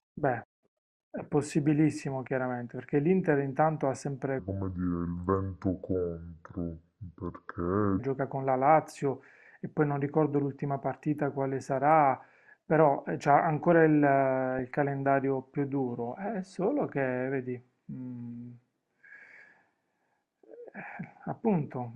Beh, è possibilissimo chiaramente, perché l'Inter intanto ha sempre, come dire, il vento contro, perché gioca con la Lazio e poi non ricordo l'ultima partita quale sarà, però ha ancora il, eh, il calendario più duro. È solo che, vedi, mm, eh, Appunto,